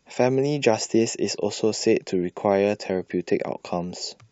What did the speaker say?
family justice is also said to require therapeutic outcomes